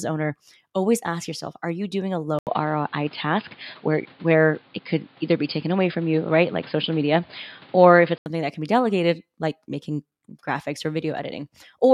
owner, always ask yourself, are you doing a low ROI task where where it could either either be taken away from you, right? Like social media, or if it's something that can be delegated, like making graphics or video editing? Or